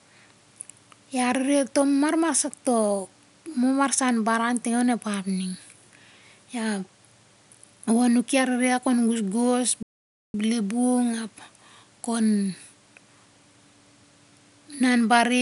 A rere to mamarsan baran ting onep ap ning. E wowo anuki i arere ia kon gasgas, pas ep libung, kon inan barim,